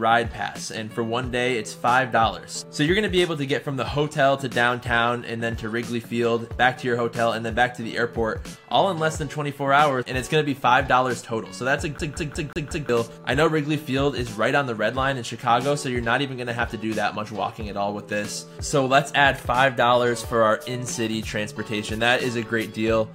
ride pass, and for one day it's $5. So you're gonna be able to get from the hotel to downtown and then to Wrigley Field, back to your hotel, and then back to the airport, all in less than 24 hours, and it's gonna be $5 total. So that's a great deal. I know Wrigley Field is right on the red line in Chicago, so you're not even gonna have to do that much walking at all with this. So let's add $5 for our in city transportation. That is a great deal.